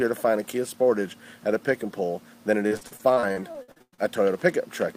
to find a Kia Sportage at a pick and pull than it is to find a Toyota pickup truck